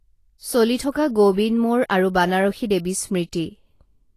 চলি থকা গৌবিন্দমৌৰ আৰু বানাৰসী দেৱী স্মৃতি